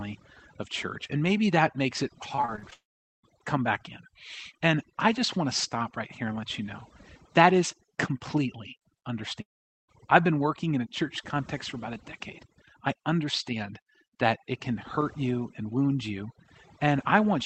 of church. And maybe that makes it hard for come back in. And I just want to stop right here and let you know that is completely understandable. I've been working in a church context for about a decade. I understand that it can hurt you and wound you. And I want